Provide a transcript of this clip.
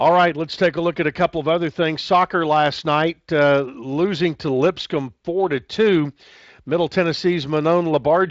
All right, let's take a look at a couple of other things. Soccer last night, uh, losing to Lipscomb 4 to 2. Middle Tennessee's Manon Labarge